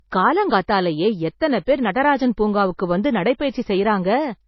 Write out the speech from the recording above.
காலங்கார்த்தாலேயே, எத்தன பேர் நடராஜன் பூங்காக்கு வந்து, நடைபயிற்சி செய்றாங்க..